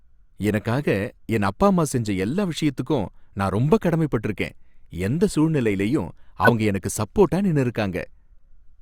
எனக்காக என் அப்பா அம்மா செஞ்ச எல்லா விஷயத்துக்கும் நான் ரொம்ப கடமைப்பட்டிருக்கேன். எந்த சூழ்நிலையிலயும் அவங்க எனக்கு சப்போர்ட்டா நின்னுருக்காங்க